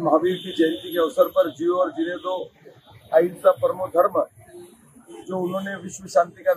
महावीर की जयंती के अवसर पर जियो और जिने दो अहिंसा परमो धर्म जो उन्होंने विश्व शांति का